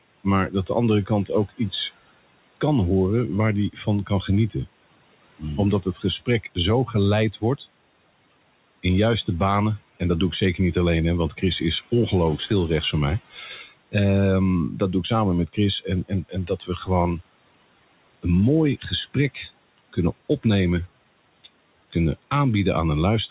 maar dat de andere kant ook iets kan horen waar die van kan genieten. Hmm. Omdat het gesprek zo geleid wordt in juiste banen. En dat doe ik zeker niet alleen, hè, want Chris is ongelooflijk stil rechts van mij. Ehm, dat doe ik samen met Chris. En, en, en dat we gewoon een mooi gesprek kunnen opnemen kunnen aanbieden aan een